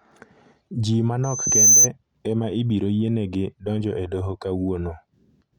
Ji manok kende ema ibiro yienegi donjo e doho kawuono.